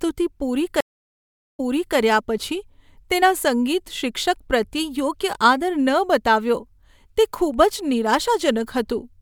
પ્રસ્તુતિ પૂરી કર્યા પછી તેના સંગીત શિક્ષક પ્રત્યે યોગ્ય આદર ન બતાવ્યો, તે ખૂબ જ નિરાશાજનક હતું.